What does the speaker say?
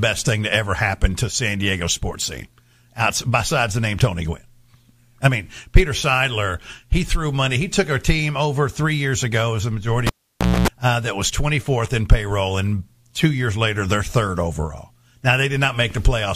best thing to ever happen to San Diego sports scene, besides the name Tony Gwynn. I mean, Peter Seidler, he threw money. He took our team over three years ago as a majority uh, that was 24th in payroll, and two years later, they're third overall. Now, they did not make the playoffs,